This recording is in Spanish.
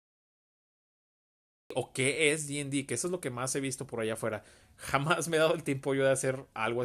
o qué es D&D, que eso es lo que más he visto por allá afuera. Jamás me he dado el tiempo yo de hacer algo